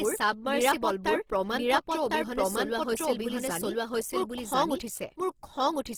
ছাবমাৰ্চিবলবোৰ নিৰাপত্তাৰ প্ৰমাণ পত্ৰ অবিহনে চলোৱা হৈছিল বুলি জানি মোৰ খং